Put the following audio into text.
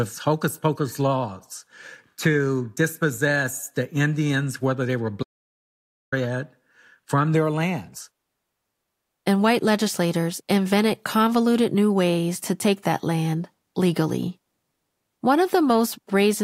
with hocus pocus laws to dispossess the Indians, whether they were black, red, from their lands. And white legislators invented convoluted new ways to take that land legally. One of the most brazen